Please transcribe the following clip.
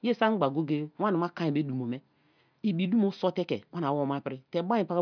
ye sat gba go-go-e wani ma kon be dumo me ibi dumo sor te ke wa-na-woma pri te ba eh paka